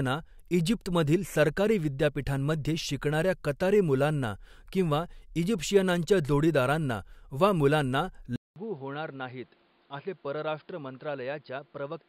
ईजिप्तमधील सरकारी विद्यापीठांमध्ये शिकणाऱ्या कतारी मुलांना किंवा इजिप्शियनांच्या जोडीदारांना वा मुलांना लागू होणार नाहीत असे परराष्ट्र मंत्रालयाच्या प्रवक्त्याने